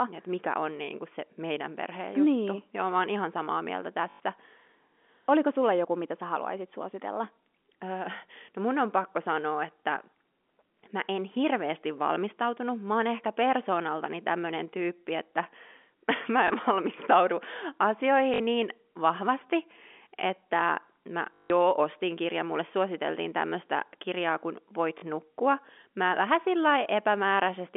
Et mikä on niin kuin se meidän perheen juttu. Niin. Joo, mä oon ihan samaa mieltä tässä. Oliko sulla joku, mitä sä haluaisit suositella? Öö, no mun on pakko sanoa, että mä en hirveästi valmistautunut. Mä oon ehkä persoonaltani tämmöinen tyyppi, että mä en valmistaudu asioihin niin vahvasti, että mä joo ostin kirjan, mulle suositeltiin tämmöistä kirjaa kun Voit nukkua. Mä vähän sillä epämääräisesti